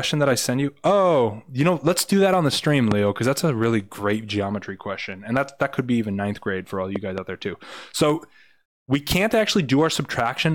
question that I send you. Oh, you know, let's do that on the stream, Leo, because that's a really great geometry question. And that, that could be even ninth grade for all you guys out there, too. So we can't actually do our subtraction